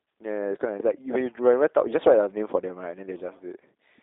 yeah you just write your name for them right then they'll just do it